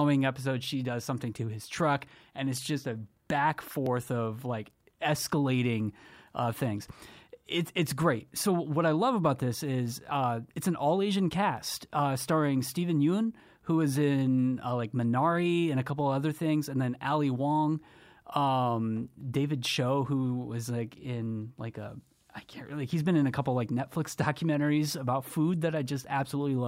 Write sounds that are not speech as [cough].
episode, she does something to his truck, and it's just a back forth of like escalating uh, things it, it's great. So what I love about this is uh, it's an all Asian cast uh, starring Steven Yeun, who is in uh, like Minari and a couple other things, and then Ali Wong, um, David Choe, who was like in like a I can't really. He's been in a couple like Netflix [laughs] documentaries about food that I just absolutely